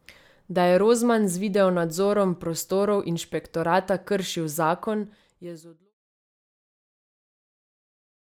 Da je Rozman z videonadzorom prostorov inšpektorata kršil zakon, je z odločbo ugotovil tudi informacijski